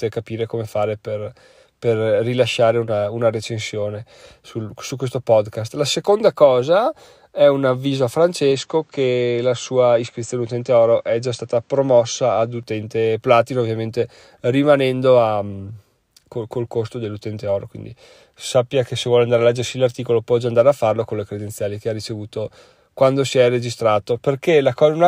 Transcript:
capire come fare per, per rilasciare una, una recensione sul, su questo podcast. La seconda cosa è un avviso a Francesco che la sua iscrizione utente oro è già stata promossa ad utente platino, ovviamente rimanendo a, mm, col, col, costo dell'utente oro. Quindi sappia che se vuole andare a leggersi l'articolo può già andare a farlo con le credenziali che ha ricevuto quando si è registrato perché cosa,